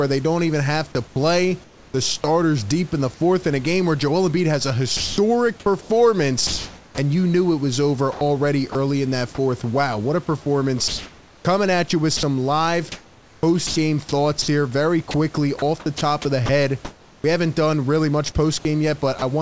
they don't even have to play the starters deep in the fourth in a game where Joel Embiid has a historic performance and you knew it was over already early in that fourth. Wow, what a performance. Coming at you with some live post game thoughts here very quickly off the top of the head. We haven't done really much post game yet, but I want